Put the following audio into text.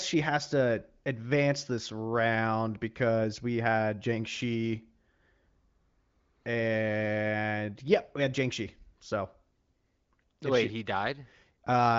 she has to advance this round because we had Jiangshi and yep, we had Jiangshi. So the she, he died? Uh